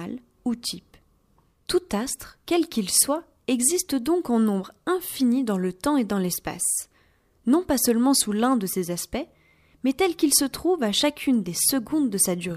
ou types. Tout astre, quel qu'il soit, existe donc en nombre infini dans le temps et dans l'espace non pas seulement sous l'un de ses aspects, mais tel qu'il se trouve à chacune des secondes de sa durée,